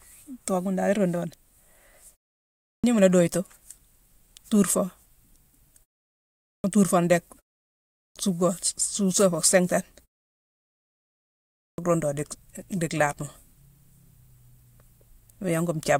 Tookhma ndari irundo ni: mu la duyitu, tuur fo, mu tuur fo ni déck, suckbho, suusa fo singhtane rundu dic-dic-di laabma. Mu yongu nthiabma